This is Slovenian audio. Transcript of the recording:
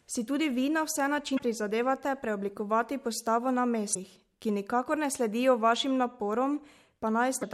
Si tudi vi na vse načine prizadevate preoblikovati postavo na mestih, ki nikakor ne sledijo vašim naporom, pa naj še